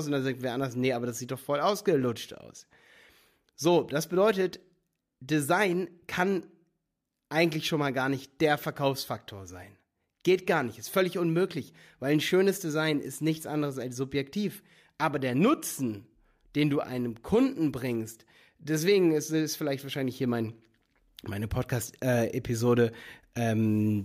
Und dann sagt wer anders, nee, aber das sieht doch voll ausgelutscht aus. So, das bedeutet, Design kann eigentlich schon mal gar nicht der Verkaufsfaktor sein. Geht gar nicht, ist völlig unmöglich, weil ein schönes Design ist nichts anderes als subjektiv. Aber der Nutzen, den du einem Kunden bringst, deswegen ist es vielleicht wahrscheinlich hier mein, meine Podcast-Episode, äh, ähm,